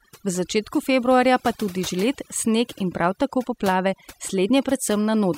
v začetku februarja pa tudi žled, sneg in prav tako poplave, slednje predvsem na